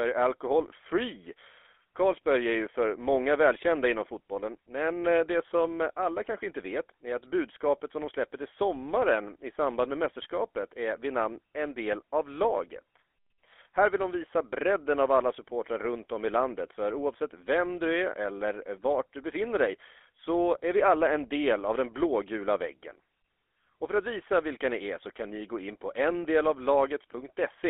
Alcohol Free. Carlsberg är ju för många välkända inom fotbollen, men eh, det som alla kanske inte vet är att budskapet som de släpper till sommaren i samband med mästerskapet är vid namn En del av laget. Här vill de visa bredden av alla supportrar runt om i landet, för oavsett vem du är eller vart du befinner dig så är vi alla en del av den blågula väggen. Och för att visa vilka ni är så kan ni gå in på endelavlaget.se